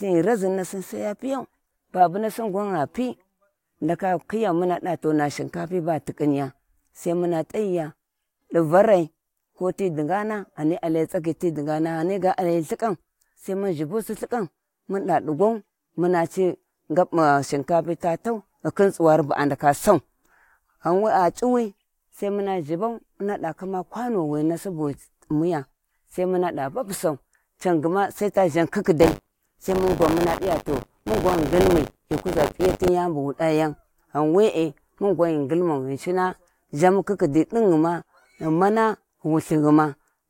ghi razan nasi sai ya piyau, babu nasin gwan gha pi sai muna dava na shinkapi baghu tiƙƙiniya, sai muna tayiya di varai ko ti dingau ghani a layi tsagyi dingana ghani ga a layi lhkam sai mun zibusi lhikau muɗa diyau mu ci shinkapi ta tau ghikhin tsuwai bu ndaka sau ghan we a cu`wi sai mun zhiba muna kama konowani subu sai mun da babusau cag ma sai ta zha kikkida mun gwan ghi ngilmi ghi kuza p`iyati yani buwu dayan ghan wee mun gwan ghi ngilmau ghishina, zhanun kikkidi dinghuma ghu mana ghu wulhighum